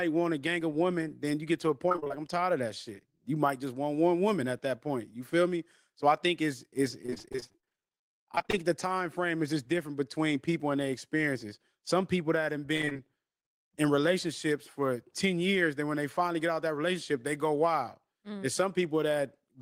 want a gang of women. Then you get to a point where like I'm tired of that shit. You might just want one woman at that point. You feel me? So I think is is is is I think the time frame is just different between people and their experiences. Some people that have been in relationships for 10 years, then when they finally get out that relationship, they go wild. Mm. There's some people that